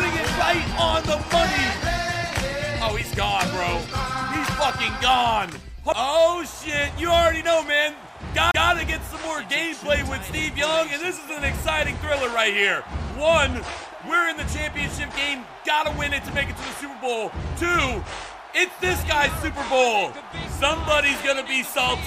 it right on the money. Oh, he's gone, bro. He's fucking gone. Oh, shit. You already know, man. Gotta get some more gameplay with Steve Young, and this is an exciting thriller right here. One, we're in the championship game. Gotta win it to make it to the Super Bowl. Two, it's this guy's Super Bowl. Somebody's going to be salty.